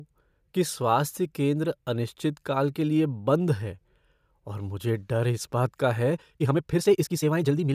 कि स्वास्थ्य केंद्र अनिश्चित काल के लिए बंद है और मुझे डर इस बात का है कि हमें फिर से इसकी सेवाएँ जल्दी